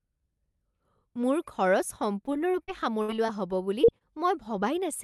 মোৰ খৰচ সম্পূৰ্ণৰূপে সামৰি লোৱা হ'ব বুলি মই ভবাই